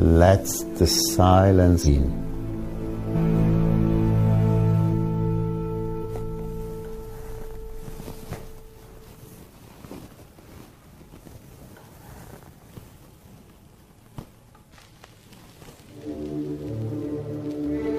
Let the silence again.